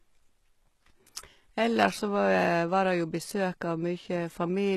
Ellers så va var det jo besøk av mye familie.